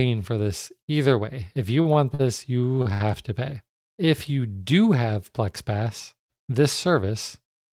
paying for this either way. If you want this, you have to pay. If you do have Plex Pass, this service,